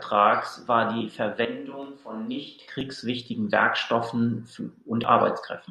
Vertrags war die Verwendung von „nicht kriegswichtigen Werkstoffen“ und Arbeitskräften.